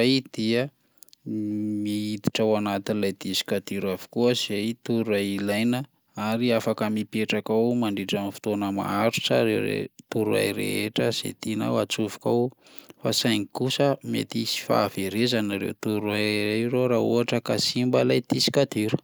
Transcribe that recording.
dia m- mihiditra ao anatin'ilay disque dur avokoa zay torohay ilaina ary afaka mipetraka ao mandritran'ny fotoana maharitra ireo re- torohay rehetra zay tiana ho atsofoka ao fa saingy kosa mety hisy fahaverezana ireo torohay ireo raha ohatra ka simba ilay disque dur.